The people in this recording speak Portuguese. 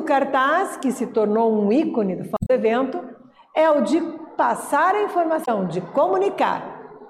cartaz, que se tornou um ícone do famoso evento, é o de passar a informação, de comunicar.